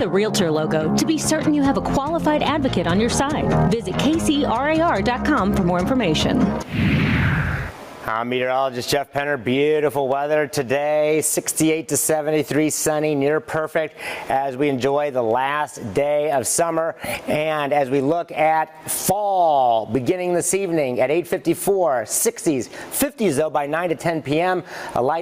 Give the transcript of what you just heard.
the Realtor logo to be certain you have a qualified advocate on your side. Visit kcrar.com for more information. I'm meteorologist Jeff Penner. Beautiful weather today, 68 to 73, sunny, near perfect as we enjoy the last day of summer. And as we look at fall beginning this evening at 854, 60s, 50s though by 9 to 10 p.m. A light